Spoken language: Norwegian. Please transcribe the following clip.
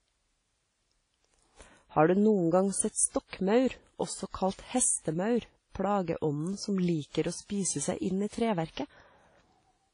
Har du noen gang sett stokkmaur, også kalt hestemaur, plageånden som liker å spise seg inn i treverket?